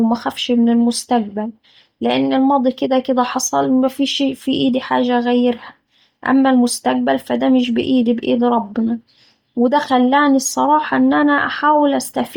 ومخفش من المستقبل، لأن الماضي كدا كدا حصل ومفيش في في ايدي حاجة أغيرها أما المستقبل فدا مش بإيدي بإيد ربنا ودا خلاني الصراحة إن أنا أحاول أستفيد